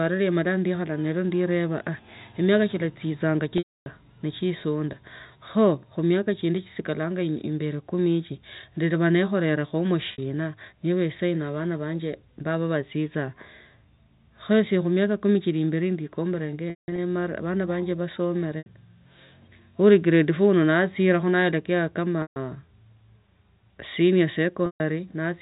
lie emonya nikhala ninaha emiaka chilanghichanga nie chiesunda kho khumiaka khumiaka chindi chisakala imberi kumi iehi ndabere ni kholemo shindu shina niba saino abana banye mbabo bachichanga kho esie khu miaka kumi imbeli ndikombang’a embe nemaririse abana banje basomele uli grade 4 nachira abe naelekea kama senior secondary